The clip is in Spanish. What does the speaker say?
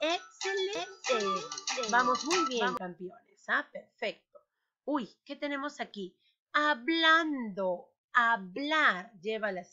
Excelente. Vamos muy bien, campeones. Ah, perfecto. Uy, ¿qué tenemos aquí? Hablando. Hablar lleva la